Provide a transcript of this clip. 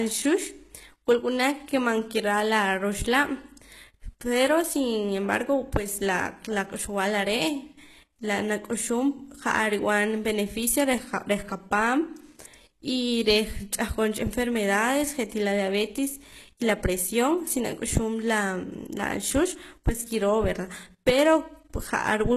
anxux wul wunaq kee man raa la ruxlaaab' pero sin embargo pues la la k'uxb'al are' la nak'uxum ja'ar rib'an beneficio reh reh qapaam y reh ch'ahqon cha enfermedades je'tii la diabetis y la presión si nak'uxum laa la anxux pues kiroo verdad pero ja'ar wula